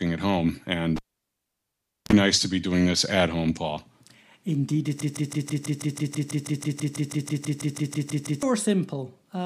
at home, and nice to be doing this at home, Paul. Indeed, it StorSimple,